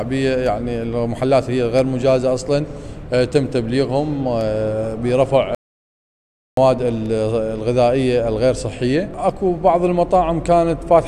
الشعبية يعني المحلات هي غير مجازة أصلا تم تبليغهم برفع المواد الغذائيه الغير صحيه، اكو بعض المطاعم كانت فاتحه